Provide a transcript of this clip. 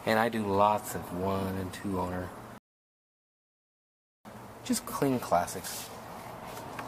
and I do lots of one and two owner just clean classics.